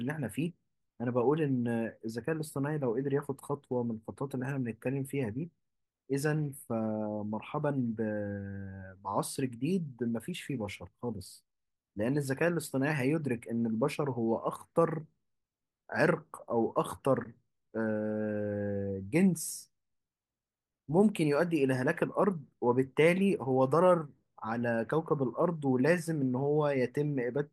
اللي إحنا فيه، أنا بقول إن الذكاء الاصطناعي لو قدر ياخد خطوة من الخطوات اللي إحنا بنتكلم فيها دي، إذا فمرحبا ب- بعصر جديد مفيش فيه بشر خالص، لأن الذكاء الاصطناعي هيدرك إن البشر هو أخطر عرق أو أخطر آه، جنس ممكن يؤدي إلى هلاك الأرض وبالتالي هو ضرر على كوكب الأرض ولازم إن هو يتم